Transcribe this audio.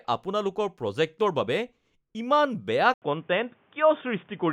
আপোনালোকৰ প্ৰজেক্টৰ বাবে ইমান বেয়া কন্টেন্ট কিয় সৃষ্টি